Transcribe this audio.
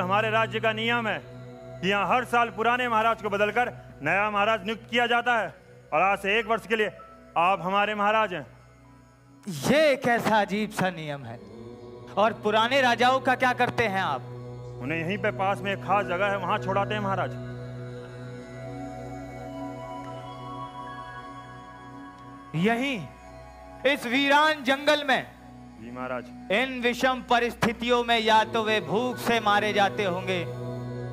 हमारे राज्य का नियम है कि यहाँ हर साल पुराने महाराज को बदलकर नया महाराज नियुक्त किया जाता है और आज से एक वर्ष के लिए आप हमारे महाराज हैं ये एक ऐसा अजीब सा नियम है और पुराने राजाओं का क्या करते हैं आप उन्हें यहीं पे पास में एक खास जगह है वहां छोड़ाते हैं महाराज यहीं इस वीरान जंगल में जी महाराज इन विषम परिस्थितियों में या तो वे भूख से मारे जाते होंगे